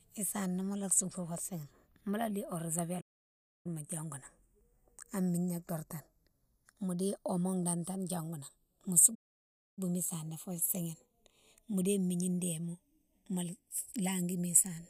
Isana mola soubou fé séhine, mola déye olisavel ma diongou nan an migna tortane, mo déye omo dantane diongou nan mo soubouni sana fo séhine, mo déye migni démounne mo langui ni sana,